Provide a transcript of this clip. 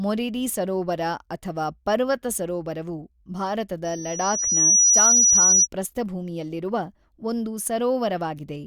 ಮೊರಿರಿ ಸರೋವರ ಅಥವಾ ಪರ್ವತ ಸರೋವರವು ಭಾರತದ ಲಡಾಖ್‌ನ ಚಾಂಗ್‌ಥಾಂಗ್ ಪ್ರಸ್ಥಭೂಮಿಯಲ್ಲಿರುವ ಒಂದು ಸರೋವರವಾಗಿದೆ.